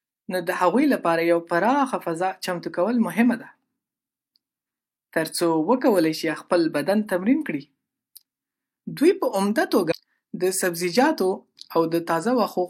نو د هغوی لپاره یوه پراخه فضا چمتو کول مهمه ده، ترڅو وکولی شي خپل بدن تمرین کړي. دوی په عمده توګه د سبزیجاتو او تازه واښه